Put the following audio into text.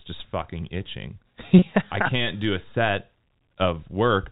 just fucking itching. yeah. I can't do a set of work